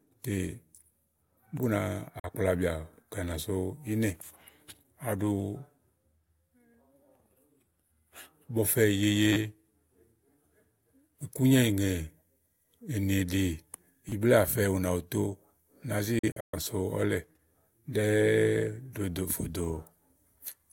tè bù ná kpla bìà kɛ̀ nìà so ìnɛ. Bɔfɛ ìyeye, ikùnyà èŋè, iblé àfɛ, ùnà òto ùnà zì ŋà so ɔ̀lɛ̀ ɖɛ́ɛ́ ƒò ɖò